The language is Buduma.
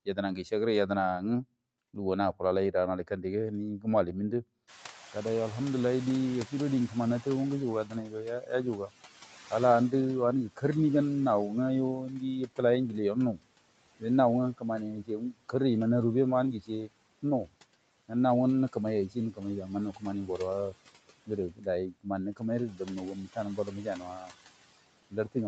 yedena kenge uedenange gecegeri yedena na acula cai yon aci minda do dai alhamdulillah. Yo gudo di kimani natui nge yo denai nge yajudunga alla indi wani ge karmi yungun nge aru ben nu nau nge yu en nai nga lkemai nge, au nekema manno kimani ngodo dunmo bal mukonoi larte ngamu